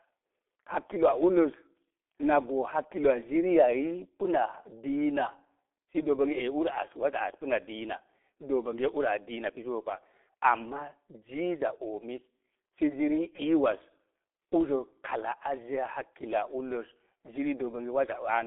Hakkilowa uloz, na goo hakkilo wa ziriya i puna diina sə i dook bonge, ee ura az waza az puna diina, i dook bonge ura az diina pisu bo pa. Amma ziiza oomiz sə zirii iuwaz uzo kala azeya hakkilowa ulloz zirii dook bonge waza anu